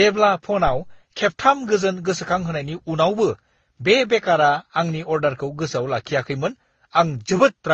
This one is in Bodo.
जेब्ला फ'नआव खेबथाम गोजोन गोसोखांहोनायनि उनावबो बे बेकारआ आंनि अर्डारखौ गोसोआव लाखियाखैमोन, आं जोबोद